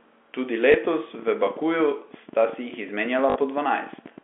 Tudi letos v Bakuju sta si jih izmenjala po dvanajst.